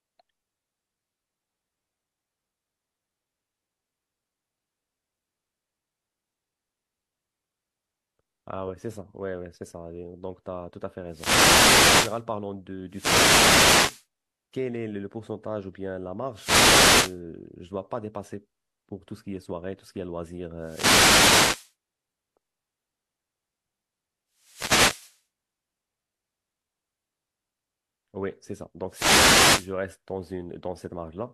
Ah ouais, c'est ça. Ouais, ouais, c'est ça. Et Donc, tu as tout à fait raison. Mais en général, parlons de- du salaire euh, entier. Quel est le le pourcentage ou bien la marge que je dois pas dépasser pour tout ce qui est soirée, tout ce qui est loisirs euh, et sorties? Oui, c'est ça. Donc, si jamais je reste dans une, dans cette marge-là,